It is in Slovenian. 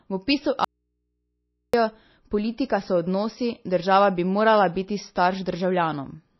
V opisu pravijo: 'Politika so odnosi, država bi morala biti starš državljanom.